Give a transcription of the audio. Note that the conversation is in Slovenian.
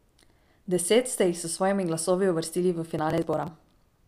Deset ste jih s svojimi glasovi uvrstili v finale izbora.